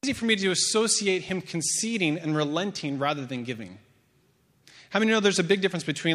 Easy for me to associate him conceding and relenting rather than giving. How many know there's a big difference between